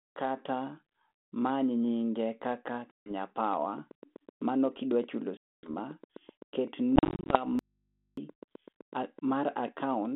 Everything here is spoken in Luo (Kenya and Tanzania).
kata many nying kaka Kenya Power, mano kidwachulo stima. Ket namba mar akaont